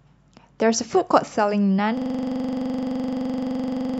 there is a food court selling Naan